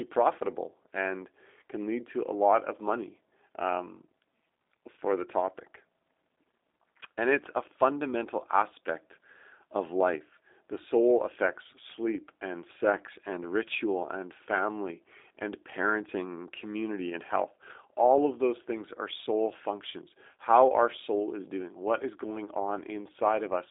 profitable and can lead to a lot of money um, for the topic. And it's a fundamental aspect of life. The soul affects sleep and sex and ritual and family and parenting and community and health. All of those things are soul functions. How our soul is doing, what is going on inside of us,